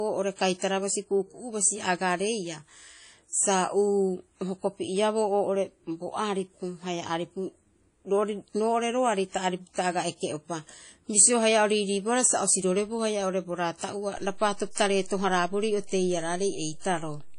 oo'ore kaitara basi ku'uku'u basi a agaareiaa, sa uu, o hokopieaboo oo'ore bo aripu, haia aripu, roarii roo ore roari ta aripupita aga eke'upa bisio haia o riiriibohara sa o siroreboo haia oo'ore bo raata'oa rapaato pita reeto- haraaborii oteiaraarei eitaroo.